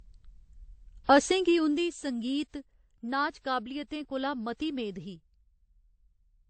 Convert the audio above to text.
असें गी उं'दी संगीत, नाच काबलियतें कोला मती मेद ही।